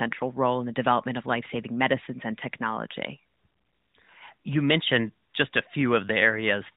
central role in the development of life saving medicines and technology. You mentioned just a few of the areas